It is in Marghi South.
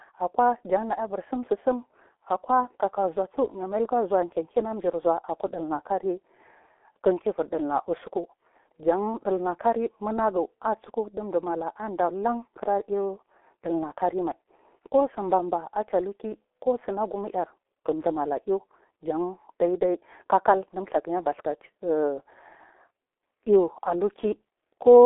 akwa kaka zhnasu yam abura zhuga kma jir zhua akudilnakari didivir dilna u suku jan dilnakari numagu asuiku ɗiɗurmala an vela n kira ie ɗina karimai kusuɗandan achelike ko sunagunar kimɗdumala iyi jan daidai kaka didhu gaba a ayi aluke